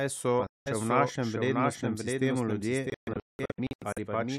Pa saj so še v našem vrednostnem sistemu ljudje nad stvarmi, ali pač